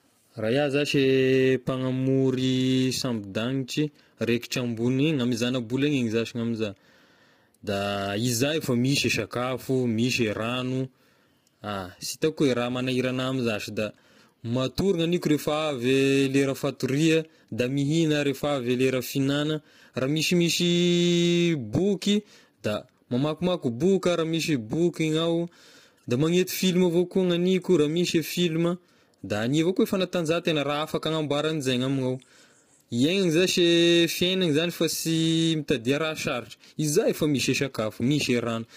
Raha iahy zashy mpanamory sambon-danitry raikitra ambony eny, ame zanabola egny zashy ny ame za, da izà efa misy a sakafo, misy e ragno, ah sy hitako hoe raha manahira agna ame zashy da matory naniko rehefa avy lera fatoria, da mihigna ahy rehefa avy e lera fihignana, raha misimisy boky da mamakimaky boky ah raha misy boky ny ao, da magnety film avao koa naniko raha misy a film ah, da hania avao koa e fanatanjahantena raha afaka agnamboaran' izay ny amign'ny ao, hiagna zashy e fiaignana fa sy mitadia raha sarotra, izà efa misy e sakafo, misy e ragno,